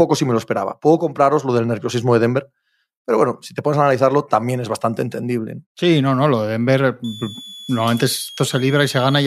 poco si me lo esperaba. Puedo compraros lo del nerviosismo de Denver, pero bueno, si te pones a analizarlo, también es bastante entendible. Sí, no, no, lo de Denver, eh, normalmente esto se libra y se gana y